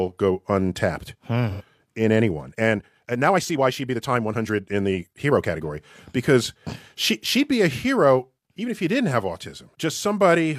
go untapped hmm. in anyone. And and now I see why she'd be the time 100 in the hero category because she she'd be a hero even if you didn't have autism. Just somebody